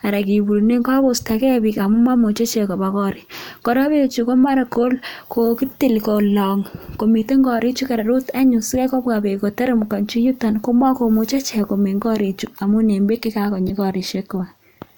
anan olekiburunen. Kakoistogee bik kabisa, ama imuche ichek koba korikchwak. Kora bee chu komaran kokitil kolong, ak miten korichu kererut anyun sikaikobwa beek koterem koit ireyuton komokomuche chi komeny korik. Amun kakonyii korokywak